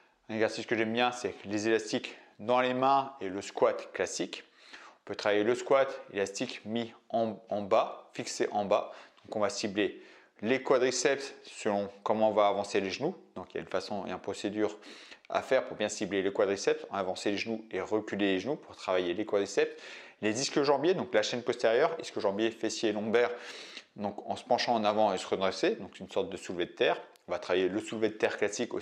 Un exercice que j'aime bien, c'est les élastiques dans les mains et le squat classique. On peut travailler le squat élastique mis en, bas, fixé en bas. Donc on va cibler les quadriceps selon comment on va avancer les genoux. Donc il y a une façon et une procédure à faire pour bien cibler le quadriceps, avancer les genoux et reculer les genoux pour travailler les quadriceps. Les disques jambiers, donc la chaîne postérieure, disque jambier, fessier, lombaires, donc en se penchant en avant et se redresser, donc une sorte de soulevé de terre. On va travailler le soulevé de terre classique